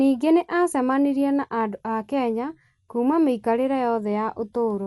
ningĩ nĩ acemanirie na andũ a Kenya kuuma mĩikarĩre yothe ya ũtũũro